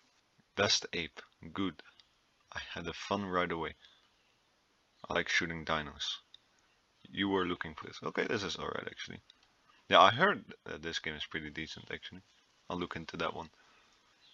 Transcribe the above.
Best ape. Good. I had a fun right away. I like shooting dinos. You were looking for this. Okay, this is alright actually. Yeah, I heard that this game is pretty decent actually. I'll look into that one.